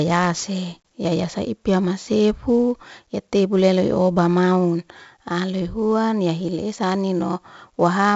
yase. Ya yaya ipyama sefu ya tabeleloi obama un, ahloi hua ya hile esan ino waham